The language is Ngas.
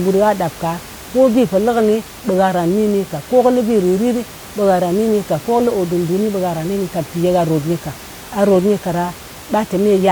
ɓut gha ɗap ka, ko bi po lɨ kɨni ba ran ni kɨni ka. Ko kɨ lí bi rìt-rit ɓe gha karan ni kɨni ka, ko kɨ lɨ kò dun-dun ɓe gha karan ni kɨni ka, mpì ye gha ròt nyɨ ka. A rot nyɨ ka ɗa, ɓa te me yal